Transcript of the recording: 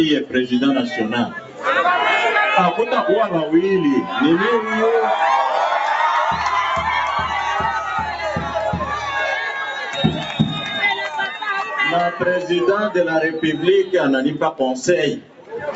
é président national. akota ah, kuwa wawili ni mimi huyo na président de la république ananipa conseil